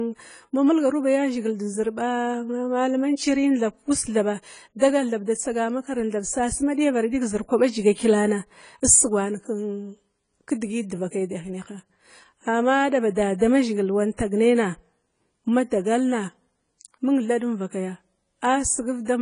mamulgaru ba da mazhigil kwana zir ba mallumanciyan kwana dagal thab da tsagana makarant thaba ma diyavara diga kwaba dziga kyilana sugana kidigit devakaya da hineha amma adaba dadamazhigil wan tagnai na, ma dagalna mung thad mang vakaya, a sigiv